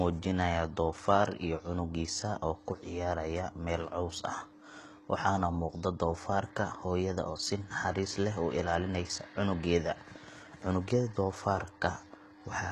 muujinayaa doofaar iyo cunugiisa oo ku ciyaaraya meel caws ah, waxaana muuqda doofaarka hooyada oo si naxariis leh u ilaalinaysa cunugeeda. Cunugyada doofaarka